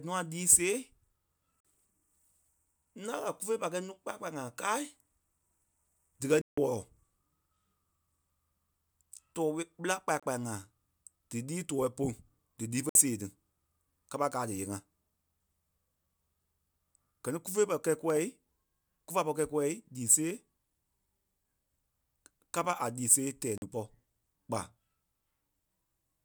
nûa líi sêei ńâa la kwiî fé pâi kɛ̂i núu kpaya kpaya ŋa káai dí kɛ́ wɔlɔ. Tɔɔ ɣe, ɓela kpaya kpaya ŋa dílii toɔɔi pôlu dílii fé sèe ti kâpa káa díyee ŋa. Gɛ̀ kú fêi pɔ̂ri kɛ́i kûɛi, kúfa pɔ̂ri kɛ́i kûɛi lii sêe kâpa a lii sêe tɛɛ núu pɔ́ kpa,